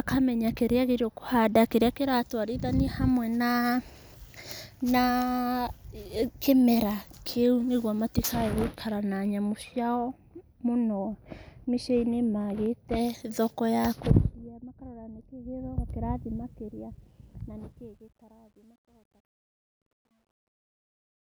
akamenya kĩrĩa agĩrĩirwo kũhanda kĩrĩa kĩratwarithania hamwe na na kĩmera kĩu, nĩguo matikaĩ gũikara na nyamũ ciao mũno mĩciĩ-inĩ magĩte thoko yakwendia, makarora nĩkĩ gĩthoko kĩrathiĩ makĩria, na nĩkĩ gĩtarathiĩ, makahota kũmenya mekũhanda